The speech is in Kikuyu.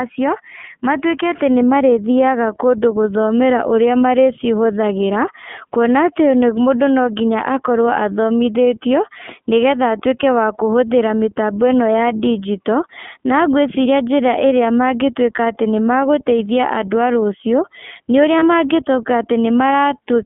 acio, matuĩke atĩ nĩ marĩthiaga kũndũ gũthomera ũrĩa marĩcihothagĩra, kuona atĩ mũndũ no nginya akorwo athomithĩtio, nĩgetha atũĩke wa kũhũthĩra mĩtambo ĩno ya ndigito, na ngwĩciria njĩra ĩrĩa mangĩtuĩka atĩ nĩmegũteithia andũ a rũcio, nĩ ũrĩa mangĩcoka atĩ nĩ maratuĩka